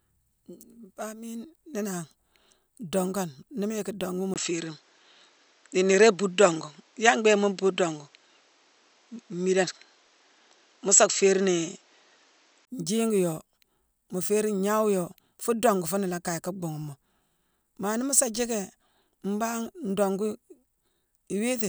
Mbangh miine néénangh, dongane, nii mu yick donguma mu féérine, dii niirane ibuu donguma. Yalla mbhiiké mu bhuu donguma? Miidangh mu sa féérinii njiigi yoo, mu féérine ngnawu yoo, fune dongu fuune la kaye ka bhuughumoo. Maa nii mu sa jiicki mbangh ndongu iwiiti